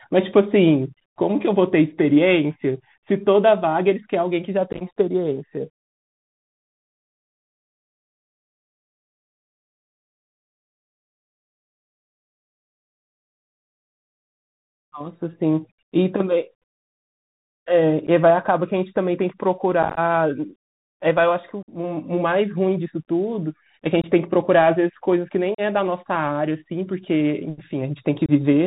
mas tipo assim, como que eu vou ter experiência se toda vaga eles querem alguém que já tem experiência? Nossa, assim. E também É, e aí vai acaba que a gente também tem que procurar. Aí vai, eu acho que o, o mais ruim disso tudo é que a gente tem que procurar, às vezes, coisas que nem é da nossa área, assim, porque, enfim, a gente tem que viver,